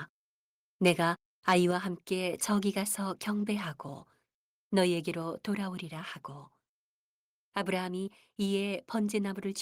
내가 아이와 함께 저기 가서 경배하고 너희에게로 돌아오리라 하고 아브라함이 이에 번제나무를